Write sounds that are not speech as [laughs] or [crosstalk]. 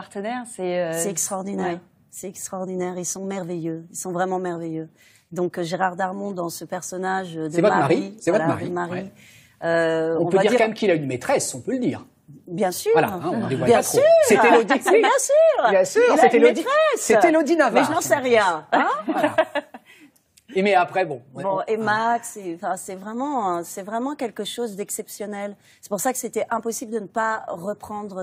partenaires, c'est... Euh, extraordinaire. C'est extraordinaire, ils sont merveilleux, ils sont vraiment merveilleux. Donc euh, Gérard Darmon dans ce personnage euh, de C'est votre mari. C'est votre mari. Marie. Euh, on, peut dire, quand même qu'il a une maîtresse, on peut le dire. Bien sûr. Voilà, hein, on bien pas sûr. trop. C'est [laughs] Oui. bien sûr. Bien sûr, C'était Elodie. C'est Elodie Navarre. Mais je n'en sais rien. Hein. voilà. Et mais après, bon. et Max, c'est vraiment, quelque chose d'exceptionnel. C'est pour ça que c'était impossible de ne pas reprendre